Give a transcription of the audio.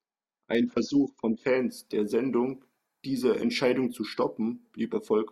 Ein Versuch von Fans der Sendung, diese Entscheidung zu stoppen, blieb erfolglos.